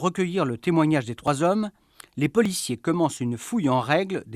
recueillir le témoignage des trois hommes, les policiers commencent une fouille en règle des